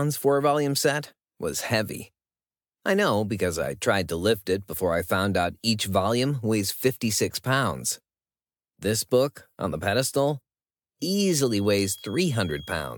four volume set was heavy. I know because I tried to lift it before I found out each volume weighs 56 pounds. This book, on the pedestal, easily weighs 300 pounds.